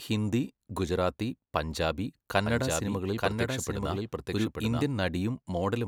ഹിന്ദി, ഗുജറാത്തി, പഞ്ചാബി, കന്നഡ സിനിമകളിൽ പ്രത്യക്ഷപ്പെടുന്ന ഒരു ഇന്ത്യൻ നടിയും മോഡലുമാണ്